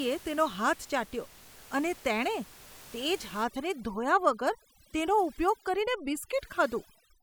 તેનો હાથ ચાટ્યો, અને તેણે તે જ હાથને ધોયા વગર તેનો ઉપયોગ કરીને બિસ્કીટ ખાધું.